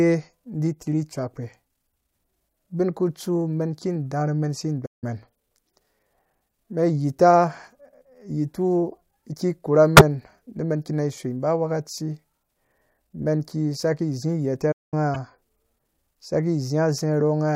kpi tirhi ceukpe ubin ku tsu men ki arhumen si gbangmen men yita yiti kikorha men men kina so ba a wokaci men ki saki zi gyata rhoɔngha saki zi zee rhoɔgga